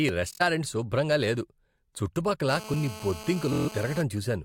ఆ రెస్టారెంట్ శుభ్రంగా లేదు, చుట్టుపక్కల కొన్ని బొద్దింకలు తిరగడం చూశాను.